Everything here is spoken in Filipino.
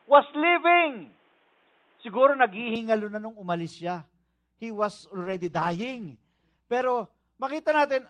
was living. Siguro naghihingalo na nung umalis siya he was already dying. Pero makita natin,